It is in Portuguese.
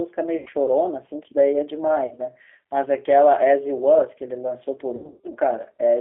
músicas meio chorona, assim, que daí é demais, né? Mas aquela As You Was, que ele lançou por último, cara, é